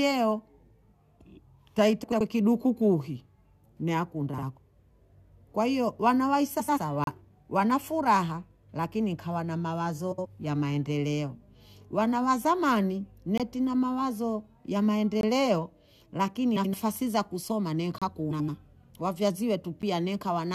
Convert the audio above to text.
ivyeo taita kukuduku kuhi mmeakundao, kwa hiyo wanawaisasa wanafuraha, lakini nkabha na mawazo ya maendeleo, wana wa zamani netina mawazo ya maendeleo lakini nafasi za kusoma ne nkakuna, wavyazi wantupiana nekabhanae